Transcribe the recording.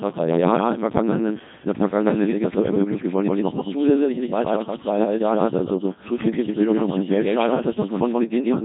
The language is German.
beitragsfreie Jahr im vergangenen, in der vergangenen Legislatur ermöglicht. Wir wollen jetzt noch ein zusätzliches beitragsfreies Jahr, dass also frühkindliche Bildung auch nicht am Geld scheitert, dass man von Beginn